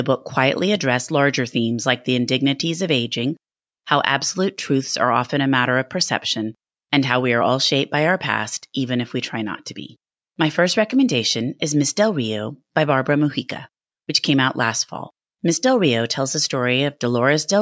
book quietly addressed larger themes like the indignities of aging, how absolute truths are often a matter of perception, and how we are all shaped by our past, even if we try not to be. My first recommendation is Miss Del Rio by Barbara Mujica, which came out last fall. Miss Del Rio tells the story of Dolores Del